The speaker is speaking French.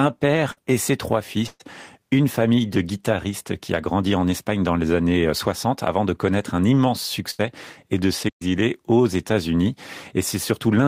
un père et ses trois fils, une famille de guitaristes qui a grandi en Espagne dans les années 60 euh, avant de connaître un immense succès et de s'exiler aux États-Unis. Et c'est surtout l'un